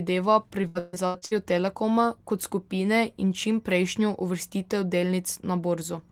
predvideva privatizacijo Telekoma kot skupine in čimprejšnjo uvrstitev delnic na borzo.